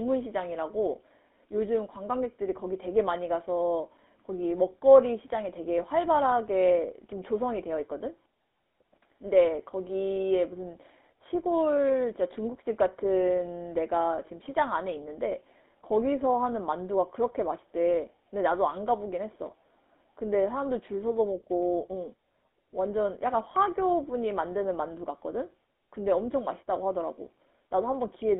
동문시장이라고 요즘 관광객들이 거기 되게 많이 가서 거기 먹거리 시장이 되게 활발하게 좀 조성이 되어 있거든? 근데 거기에 무슨 시골 진짜 중국집 같은 데가 지금 시장 안에 있는데, 거기서 하는 만두가 그렇게 맛있대. 근데 나도 안 가보긴 했어. 근데 사람들 줄 서서 먹고, 응. 완전 약간 화교분이 만드는 만두 같거든? 근데 엄청 맛있다고 하더라고. 나도 한번 기회